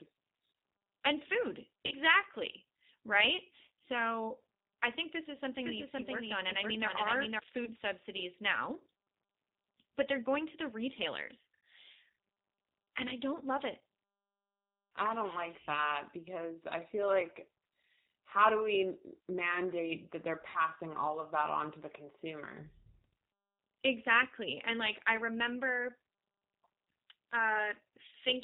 And food, exactly right? So I think this is something that needs to be worked on. And I mean, there are food subsidies now, but they're going to the retailers. And I don't love it. I don't like that because I feel like how do we mandate that they're passing all of that on to the consumer? Exactly. And like I remember uh thinking